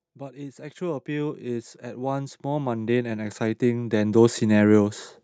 but its actual appeal is at once more mundane and exciting than those scenarios